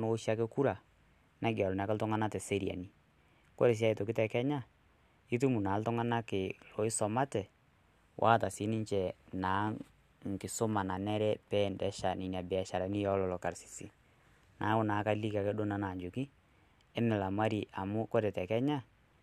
nooshi kura negelinuu akee ltunganaa te sereanii, kore sii aitokii te kenyaa naa itum naa ltunganak loisomatee loataa sii ninshee nkisomaa naneree peendesha mbiasharanii ee lolo karsisii. Naaku naa kalikii akee duo nanuu ajokii emilamarii amuu kore te kenyaa